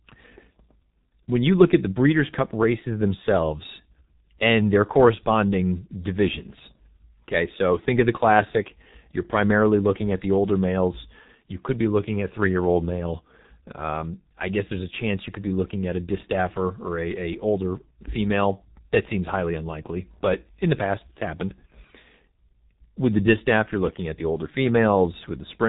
When you look at the Breeders' Cup races themselves and their corresponding divisions, okay, so think of the classic. You're primarily looking at the older males you could be looking at three year old male. Um, I guess there's a chance you could be looking at a distaffer or a, a older female. That seems highly unlikely, but in the past it's happened. With the distaff, you're looking at the older females. With the sprint,